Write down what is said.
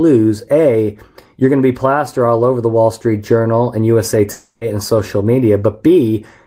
lose, A, you're going to be plastered all over the Wall Street Journal and USA Today and social media. But B,